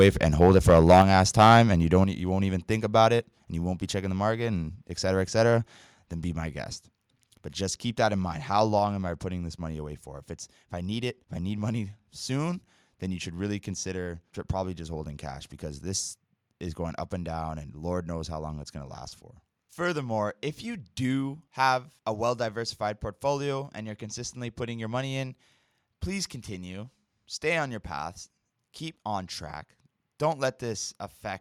and hold it for a long ass time and you don't you won't even think about it and you won't be checking the market and et cetera, et cetera, then be my guest. But just keep that in mind. How long am I putting this money away for? If it's if I need it, if I need money soon, then you should really consider probably just holding cash because this is going up and down and Lord knows how long it's going to last for. Furthermore, if you do have a well diversified portfolio and you're consistently putting your money in, please continue, stay on your paths, keep on track. Don't let this affect